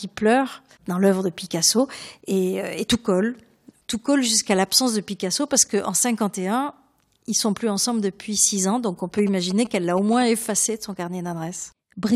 qui pleure dans l'œuvre de Picasso. Et, euh, tout colle. Tout colle jusqu'à l'absence de Picasso parce qu'en 1951, ils sont plus ensemble depuis six ans. Donc on peut imaginer qu'elle l'a au moins effacé de son carnet d'adresse.